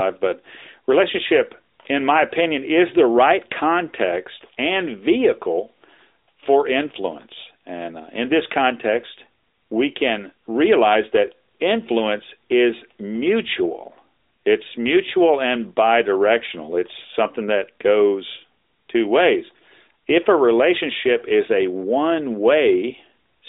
but relationship, in my opinion, is the right context and vehicle for influence. And uh, in this context, we can realize that influence is mutual. It's mutual and bidirectional. It's something that goes two ways. If a relationship is a one-way